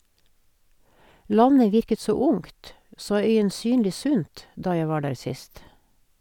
Landet virket så ungt, så øyensynlig sunt , da jeg var der sist.